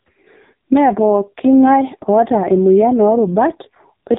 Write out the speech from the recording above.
Mee pooking'ae oota emoyian oorubat